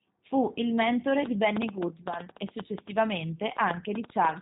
Fu il mentore di Benny Goodman, e successivamente anche di Charles